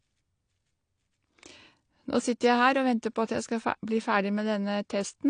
Nå sitter jeg her og venter på at jeg skal fe bli ferdig med denne testen.